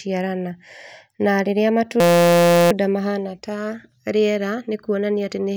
gũciarana na rĩrĩa matunda mahana ta rĩera nĩkũonania atĩ nĩ